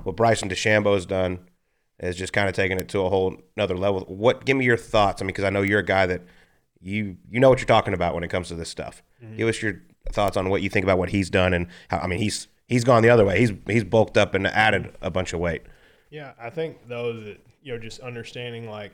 What Bryson DeChambeau has done is just kind of taken it to a whole another level. What, give me your thoughts. I mean, because I know you're a guy that you, you know what you're talking about when it comes to this stuff. Mm-hmm. Give us your thoughts on what you think about what he's done and how, I mean, he's, he's gone the other way. He's, he's bulked up and added a bunch of weight. Yeah, I think though that you know just understanding like